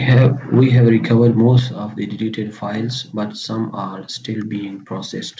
have recovered most of the deleted files, but some are still being processed.